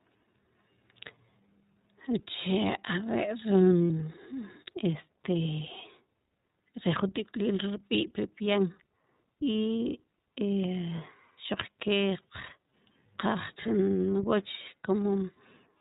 uche are' ri este ri ju tib'lil rb'i' pepian i xuk kee kqaaj chin woch como